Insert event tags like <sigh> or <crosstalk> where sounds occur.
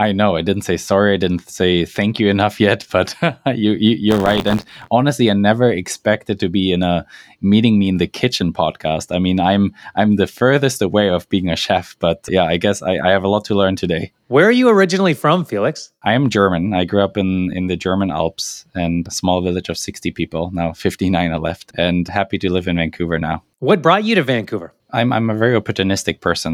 I know I didn't say sorry. I didn't say thank you enough yet, <laughs> but <laughs> you, you are right. And honestly, I never expected to be in a meeting me in the kitchen podcast. I mean, I'm I'm the furthest away of being a chef, but yeah, I guess I, I have a lot to learn today. Where are you originally from, Felix? I am German. I grew up in in the German Alps and a small village of sixty people. Now fifty nine are left, and happy to live in Vancouver now. What brought you to Vancouver? I'm, I'm a very opportunistic person.